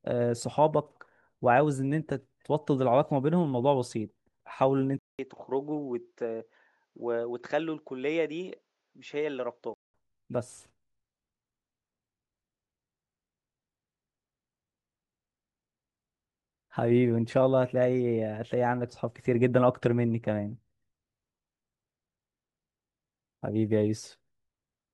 آه، صحابك وعاوز ان انت توطد العلاقه ما بينهم الموضوع بسيط حاول ان انت ايه تخرجوا وت... و... وتخلوا الكليه دي مش هي اللي ربطوكوا بس حبيبي ان شاء الله هتلاقي هتلاقي عندك صحاب كتير جدا اكتر مني كمان حبيبي يا يوسف